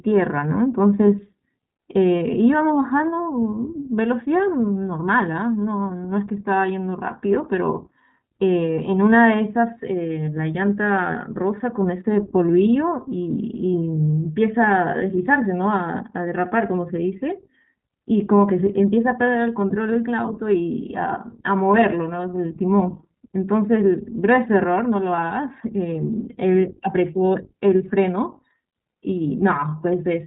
tierra, ¿no? Entonces eh, íbamos bajando mm, velocidad normal, ¿ah? No, no es que estaba yendo rápido, pero eh, en una de esas eh, la llanta rosa con este polvillo y, y empieza a deslizarse, ¿no? A, a derrapar, como se dice y como que se empieza a perder el control del auto y a, a moverlo, ¿no? El timón. Entonces, grueso error, no lo hagas. Eh, él apretó el freno y no, pues eh,